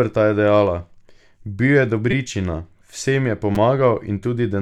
Roberta je dejala: "Bil je dobričina, vsem je pomagal in tudi